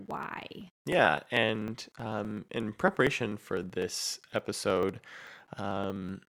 why. Yeah, and um, in preparation for this episode, um,